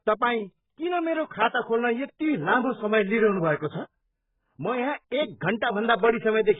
तपाईँ किन मेरो खाता खोल्न यति लामो समय लिइरहनुभएको छ? म यहाँ एक घन्टाभन्दा बढी समयदेखि